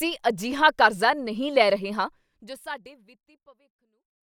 ਅਜਿਹਾ ਕਰਜ਼ਾ ਨਹੀਂ ਲੈ ਰਹੇ ਹਾਂ ਜੋ ਸਾਡੇ ਵਿੱਤੀ ਭਵਿੱਖ ਨੂੰ